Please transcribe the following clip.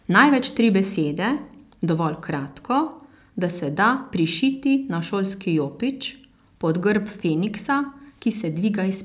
Največ tri besede, dovolj kratko, da se da prišiti na šolski jopič, pod grb feniksa, ki se dviga iz